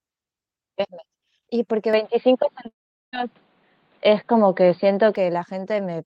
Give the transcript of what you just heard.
Tres metros. Y porque 25 centímetros es como que siento que la gente me